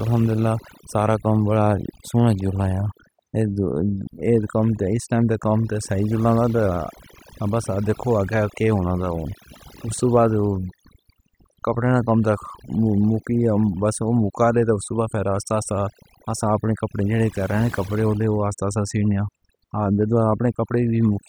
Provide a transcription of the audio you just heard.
الحمدللہ۔ سارا کام بڑا سنہ جولای یا کم دے اس ٹائم پر کم سائی جولائی تا۔ بس دیکھو آگے کے ہونا ہے۔ صبح کپڑے نہ کم دے کی بس وہ منہ کر لیتا ہے۔ تو فیر استعصار سے اپنے کپڑے جینے کے کپڑے والی سینیاں جدوں ہیں۔ اپنے کپڑے بھی منقیہ